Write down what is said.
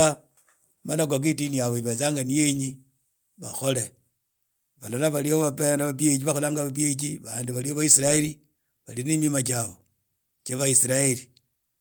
malakho ga itini yabo ibezanga ni yenyi bakhole bala bali ho ba pag bani bali ho baisiraeli bali na mima jabo ja baisiraeli